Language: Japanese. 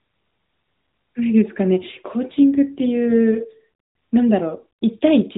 ないですかね。コーチングっていう、なんだろう、1対1